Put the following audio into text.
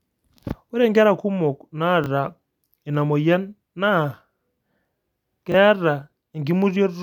ore Inkera kumok naata ina moyian naa keee enkimutioto